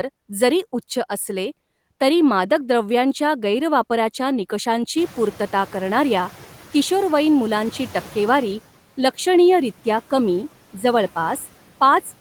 जरी उच्च असले तरी, मादक द्रव्यांच्या गैरवापराच्या निकषांची पूर्तता करणार्या किशोरवयीन मुलांची टक्केवारी लक्षणीयरीत्या कमी, जवळपास पाच